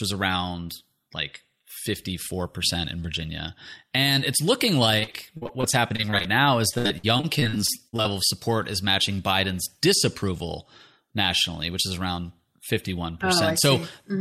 was around like 54% in Virginia. And it's looking like what's happening right now is that Youngkin's level of support is matching Biden's disapproval nationally, which is around 51%. Oh, so mm-hmm.